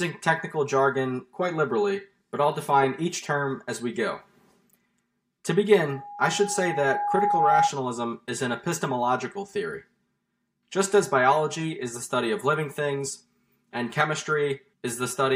technical jargon quite liberally, but I'll define each term as we go. To begin, I should say that critical rationalism is an epistemological theory. Just as biology is the study of living things, and chemistry is the study